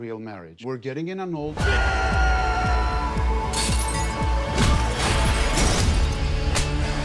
real marriage. We're getting in an old...